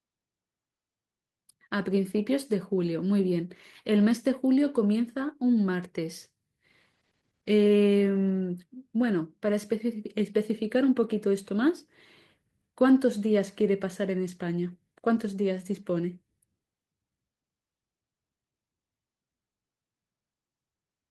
A principios de julio. Muy bien. El mes de julio comienza un martes. Em, bueno, para especifi- especificar un poquito esto más, ¿cuántos días quiere pasar en España? ¿Cuántos días dispone?